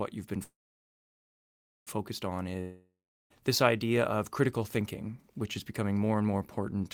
what you've been focused on is this idea of critical thinking, which is becoming more and more important,